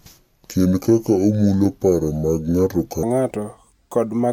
Kendo kaka omulo paro mag ng�ato ka ng�ato kod mag